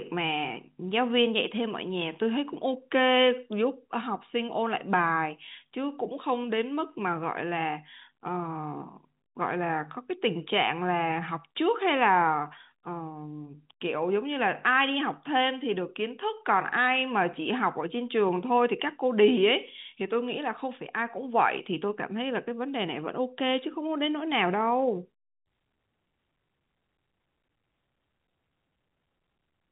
mà giáo viên dạy thêm ở nhà tôi thấy cũng ok giúp học sinh ôn lại bài chứ cũng không đến mức mà gọi là ờ, gọi là có cái tình trạng là học trước hay là ờ, kiểu giống như là ai đi học thêm thì được kiến thức còn ai mà chỉ học ở trên trường thôi thì các cô đì ấy thì tôi nghĩ là không phải ai cũng vậy thì tôi cảm thấy là cái vấn đề này vẫn ok chứ không có đến nỗi nào đâu